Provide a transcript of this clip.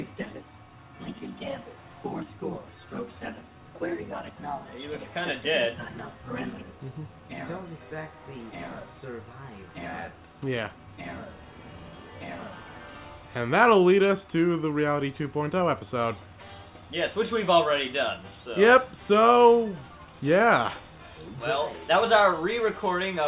status. Lincoln Gamble, four score, stroke seven query got acknowledged. He looks kind of dead. Mm -hmm. Don't exactly Error. survive Error. that. Yeah. Error. Error. And that'll lead us to the Reality 2.0 episode. Yes, which we've already done. So. Yep, so. Yeah. Well, that was our re recording of